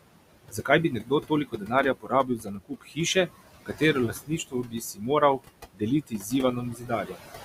Zakaj bi nekdo toliko denarja porabil za nakup hiše, katere lastništvo bi si moral deliti z Ivanom Zidarjem?